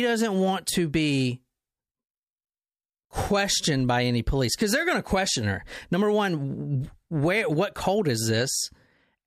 doesn't want to be questioned by any police because they're going to question her. Number one, where what cult is this?